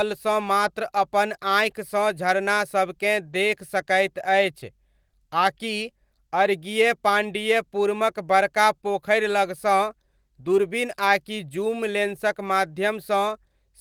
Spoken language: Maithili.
तलसँ मात्र अपन आँखिसँ झरनासबकेँ देखि सकैत अछि आकि अड़गियपाण्डियपुरमक बड़का पोखरि लगसँ दूरबीन आकि जूम लेंसक माध्यमसँ